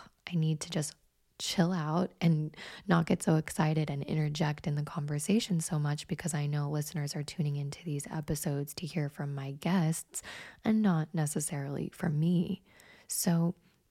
I need to just chill out and not get so excited and interject in the conversation so much because I know listeners are tuning into these episodes to hear from my guests and not necessarily from me. So